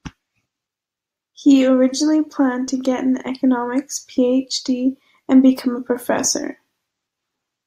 He originally planned to get an economics PhD and become a professor.